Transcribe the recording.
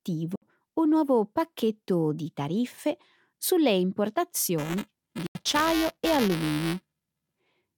effettivo un nuovo pacchetto di tariffe sulle importazioni di acciaio e alluminio.